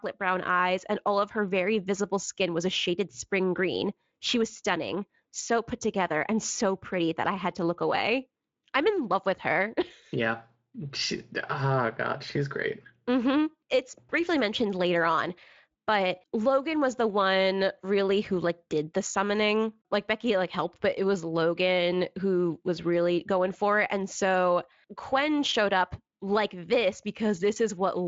brown eyes, and all of her very visible skin was a shaded spring green. She was stunning, so put together, and so pretty that I had to look away. I'm in love with her. Yeah. She, ah, oh God, she's great. Mm-hmm. It's briefly mentioned later on, but Logan was the one really who like did the summoning. Like Becky like helped, but it was Logan who was really going for it. And so Quen showed up like this because this is what